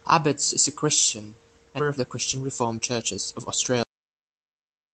Abetz is a Christian and of the Christian Reformed Churches of Australia.